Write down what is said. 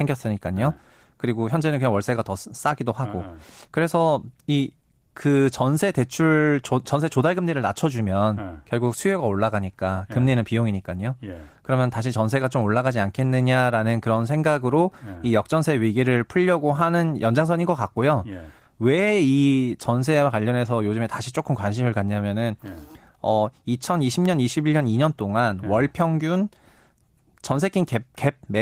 생겼으니까요. 그리고 현재는 그냥 월세가 더 싸기도 하고 그래서 이그 전세 대출 조, 전세 조달 금리를 낮춰주면 네. 결국 수요가 올라가니까 예. 금리는 예. 비용이니까요. 예. 그러면 다시 전세가 좀 올라가지 않겠느냐라는 그런 생각으로 예. 이 역전세 위기를 풀려고 하는 연장선인 것 같고요. 예. 왜이 전세와 관련해서 요즘에 다시 조금 관심을 갖냐면은 어 2020년, 21년 2년 동안 월 평균 전세낀 갭, 갭